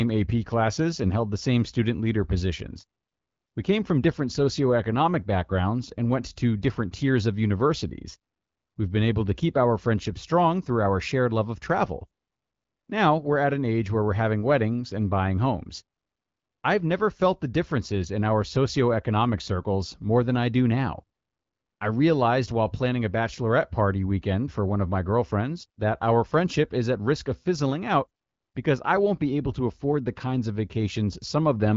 AP classes and held the same student leader positions. We came from different socioeconomic backgrounds and went to different tiers of universities. We've been able to keep our friendship strong through our shared love of travel. Now we're at an age where we're having weddings and buying homes. I've never felt the differences in our socioeconomic circles more than I do now. I realized while planning a bachelorette party weekend for one of my girlfriends that our friendship is at risk of fizzling out because I won't be able to afford the kinds of vacations some of them